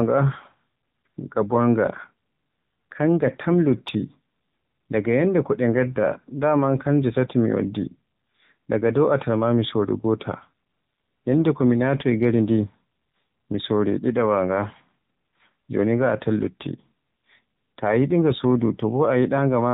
nga, nga bonga kangga tam lutti daga ñyalde ko de ngadda, daman kanje tati mi waddi, daga dow atal mammo sori gotal, ñyalde ko mi naatay gari ndi, mi sori ɗiɗabra ngan. Joni ngaa tam lutti, ta yiɗi ngam sodu, to bo a yiɗa nga ma